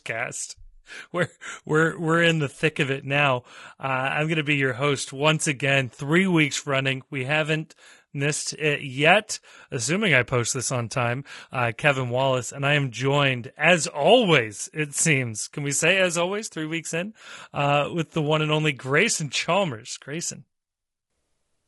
postcast. we're we're we're in the thick of it now. Uh, I'm going to be your host once again, three weeks running. We haven't missed it yet, assuming I post this on time. Uh, Kevin Wallace and I am joined, as always. It seems. Can we say as always? Three weeks in, uh, with the one and only Grayson Chalmers. Grayson,